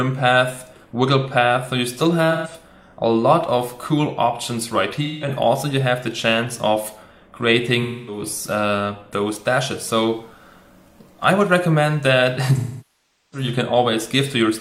trim path, wiggle path. So you still have a lot of cool options right here. And also you have the chance of creating those, uh, those dashes. So I would recommend that it's you can always give to your